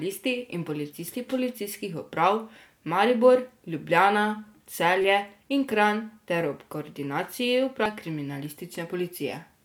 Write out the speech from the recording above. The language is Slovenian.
in policisti policijskih uprav Maribor, Ljubljana, Celje in Kranj ter ob koordinaciji uprave kriminalistične policije.